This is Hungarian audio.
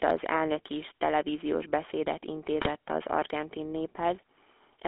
az elnök is televíziós beszédet intézett az argentin néphez,